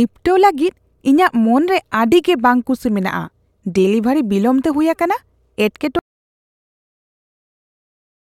ᱱᱤᱯᱴᱟᱹᱣ ᱞᱟᱹᱜᱤᱫ ᱤᱧᱟᱹᱜ ᱢᱚᱱᱨᱮ ᱟᱹᱰᱤᱜᱮ ᱵᱟᱝ ᱠᱩᱥᱤ ᱢᱮᱱᱟᱜᱼᱟ ᱾ ᱰᱮᱞᱤᱵᱷᱟᱹᱨᱤ ᱵᱤᱞᱚᱢ ᱛᱮ ᱦᱩᱭ ᱟᱠᱟᱱᱟ, ᱮᱴᱠᱮᱴᱚᱲᱮ